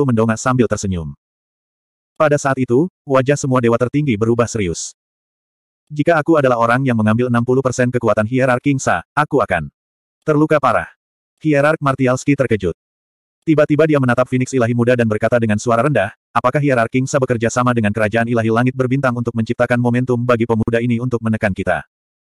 mendongak sambil tersenyum. Pada saat itu, wajah semua dewa tertinggi berubah serius. Jika aku adalah orang yang mengambil 60% kekuatan Hierar King Sa, aku akan. Terluka parah. Hierark Martialski terkejut. Tiba-tiba dia menatap Phoenix Ilahi Muda dan berkata dengan suara rendah, apakah Hierark Kingsa bekerja sama dengan Kerajaan Ilahi Langit berbintang untuk menciptakan momentum bagi pemuda ini untuk menekan kita?